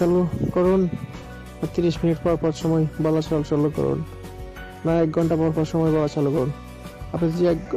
চালু করুন তিরিশ মিনিট পর পর সময় বলা চাল চালু করুন না এক ঘন্টা পর পর সময় বলা চালু করুন আপনি যদি এক